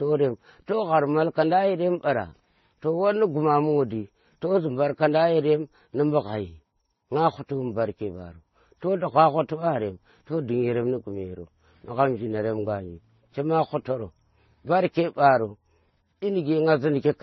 shotorem toh ghar malkandi yarem ɓara toh was nu guma gukdi to zhii mbarkandi yarem ni mɓu ghai nga huto mbu barke ɓaro toh logha huti ɓarem toh ding yanremg ni gumero, magham jhinarem gwanji chema hutaro barke ɓaro inige nga ziin ki